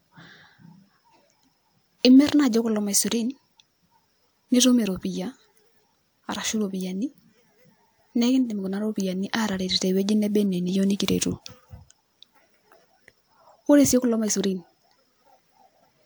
Imir naji kulo maisurin, nitum eropiyia, arashu ropiyiani, nekidim kuna ropiyiani ataret tewueji neba enaa eniyieu nikiretu. Ore si kulo maisurin,